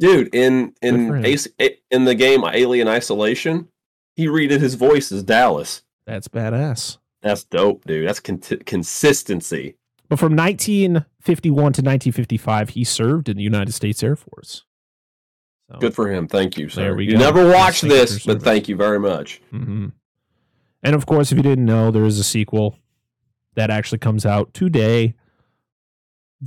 dude in in ace in the game alien isolation he redid his voice as dallas that's badass that's dope dude that's con- consistency but from 1951 to 1955 he served in the united states air force so, good for him thank you sir there we you go. never watched this but thank you very much mm-hmm. and of course if you didn't know there is a sequel that actually comes out today